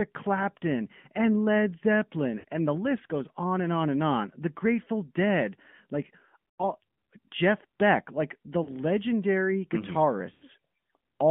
Clapton and Led Zeppelin and the list goes on and on and on. The Grateful Dead, like all Jeff Beck, like the legendary mm-hmm. guitarists, mm-hmm.